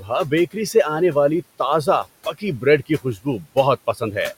صبح بیکری سے آنے والی تازہ پکی بریڈ کی خوشبو بہت پسند ہے۔